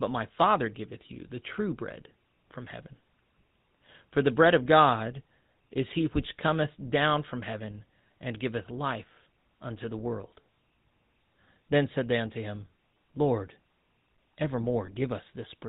but my Father giveth you the true bread from heaven. For the bread of God is he which cometh down from heaven and giveth life unto the world. Then said they unto him, Lord, evermore give us this